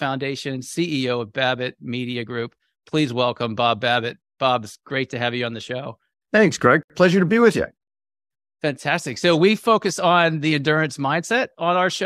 Foundation, CEO of Babbitt Media Group. Please welcome Bob Babbitt. Bob, it's great to have you on the show. Thanks, Greg. Pleasure to be with you. Fantastic. So we focus on the endurance mindset on our